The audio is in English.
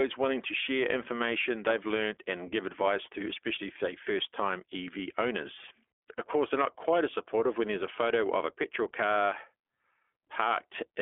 always willing to share information they've learned and give advice to, especially if they're first time EV owners. Of course, they're not quite as supportive when there's a photo of a petrol car parked